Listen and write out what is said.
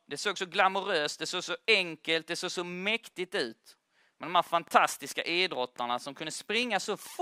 det såg så glamoröst, det såg så enkelt, det såg så mäktigt ut. Men de här fantastiska idrottarna som kunde springa så